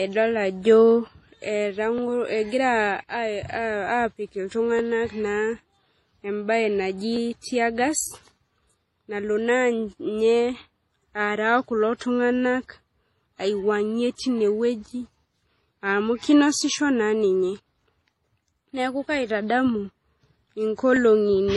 egirai apik ltunganak embae naji teagas nalobna nye aara kulo tunganak aiwangie tinewueji amu kinasisho sinye neaku kaitamadu nkolongi